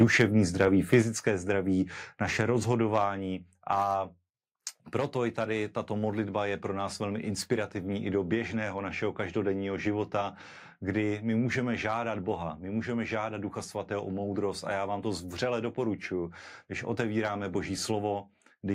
duševní zdraví, fyzické zdraví, naše rozhodování a proto i tady tato modlitba je pro nás velmi inspirativní i do běžného našeho každodenního života, kdy my můžeme žádat Boha, my můžeme žádat Ducha Svatého o moudrost a já vám to zvřele doporučuji, když otevíráme Boží slovo, když